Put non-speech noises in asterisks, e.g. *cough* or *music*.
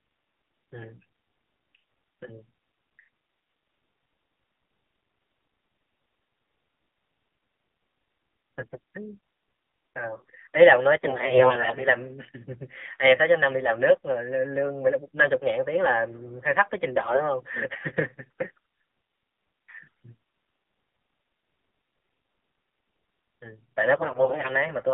ừ. Ừ. à, ý là ông nói chung IELTS là, là đi làm *laughs* ai eo sáu 6 năm đi làm nước là lö- lương mười lăm- năm chục ngàn tiếng là hơi thấp cái trình độ đúng không ừ. tại nó cũng học ngôn ngữ Anh ấy mà tôi